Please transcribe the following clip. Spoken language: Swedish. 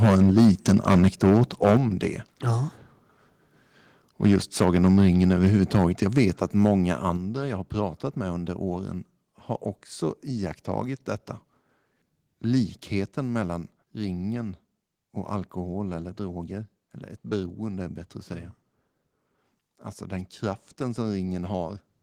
har en liten anekdot om det. Ja. Och just Sagan om ringen överhuvudtaget. Jag vet att många andra jag har pratat med under åren har också iakttagit detta. Likheten mellan ringen och alkohol eller droger, eller ett beroende är bättre att säga. Alltså den kraften som ringen har